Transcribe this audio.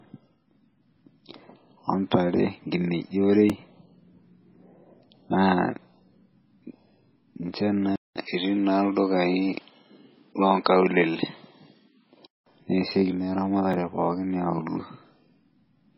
ontare nkineji orei naa inche naa etii naa ildukai lonkaulele neesieki naa eramatare pookin iauluo.